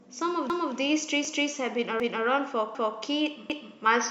some of these trees have been around for key milestones in Singapore's history